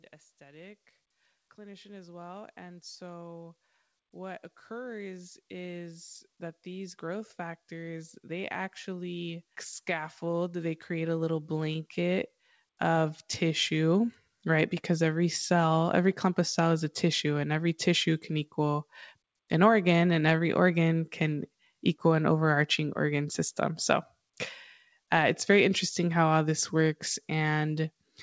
aesthetic clinician as well. And so what occurs is that these growth factors, they actually scaffold, they create a little blanket of tissue, right? Because every cell, every clump of cell is a tissue, and every tissue can equal an organ, and every organ can equal an overarching organ system. So uh, it's very interesting how all this works. And